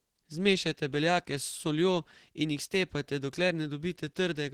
Zmešajte beljake s soljo in jih stepajte, dokler ne dobite trdnega